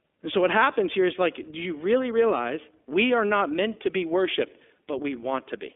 And so what happens here is like, do you really realize we are not meant to be worshiped, but we want to be?